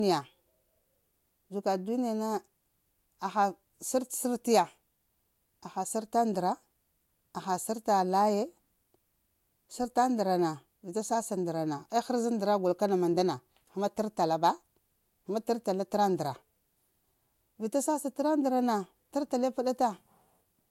njuka duniya na ala shartti shattliya aha sharta ndara aha sharta laye sharta ndarana vita sahaha ndarana eharaza ndara gulono mandana hama tarr talla badata ba hama tartalla tara ndara vita sasaha tara ndarana tartalle bata